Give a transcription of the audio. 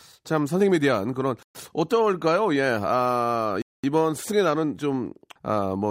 참 선생님에 대한 그런 어떨까요? 예, 아, 이번 스승의 날은 좀 아, 뭐